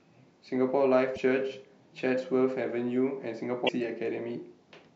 Singapore Life Church Chatsworth Avenue and Singapore Taxi Academy